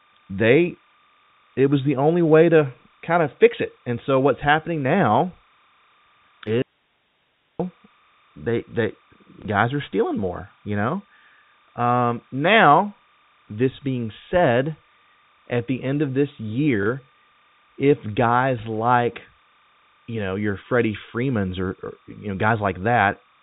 they, it was the only way to kind of fix it. And so what's happening now is, know, they they guys are stealing more, you know? Um, now, this being said, at the end of this year, if guys like, you know, your Freddie Freemans or, or you know, guys like that,